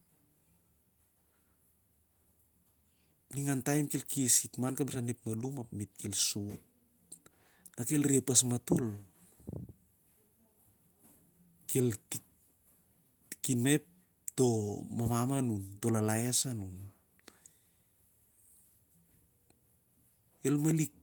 Ningan taem ke'l kesit mah an kamrisan ep malum ap na kel reh pas atol ap kel tin mah ep mamam anuh oh toh lalaes anun. Kel malik